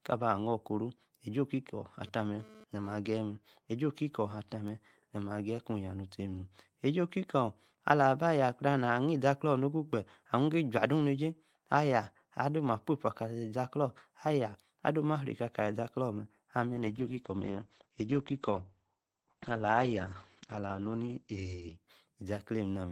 ka-baa. anokrooh. ej̄ay-oki-kor. attah-mee. namî-ageyi mee. esay-oki-kor. attah-mee nami ageyi kuu yaa-nu tee-mee. ejay-oki-okor. alah-ba yaa. kpaa. îziklor. nokuu kpe. waa-wí. igo ijua-ado eji. ayaa. adom-maa. pray-poua. kali. izi-aklor. ayaa. adom-maa. rekaa kali izi-alor mee. ammee. neji-iki-kor mee-yaa. ejí-īki-kor. alaa-aya. na-nu-ní eea izíklem. nínamee.